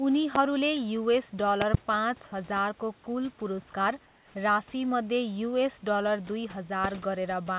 उनीहरूले US dollar पाँच हजारको कुल पुरस्कार राशिमध्ये युएस डलर दुई हजार गरेर